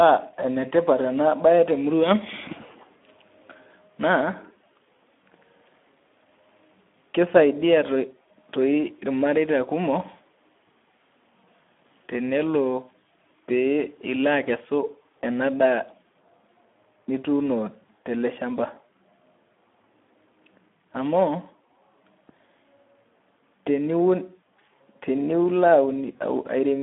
paa enetipat ena baye temurua ang' naa kisaidia tooi irmarei kumok tenilo akesu ena daa nituuno tele shamaba amu teniun